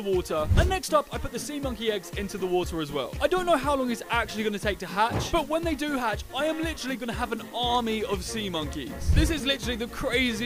water. And next up, I put the sea monkey eggs into the water as well. I don't know how long it's actually going to take to hatch, but when they do hatch, I am literally going to have an army of of sea monkeys. This is literally the craziest